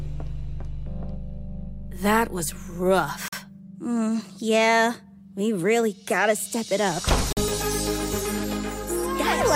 That was rough. Mm, yeah. We really gotta step it up.